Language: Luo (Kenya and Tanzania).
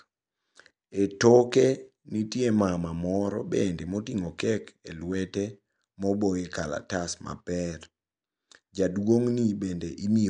E toke nitie mama moro bende moting'o kek e lwete moboye kalatas maber. Jaduong' ni bende imiyo